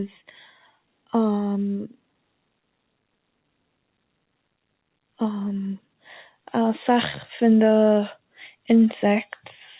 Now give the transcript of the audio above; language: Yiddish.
pauseאסאך פון די אינסעיקטס